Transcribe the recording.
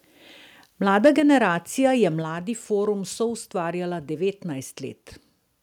Mlada generacija je Mladi forum soustvarjala devetnajst let.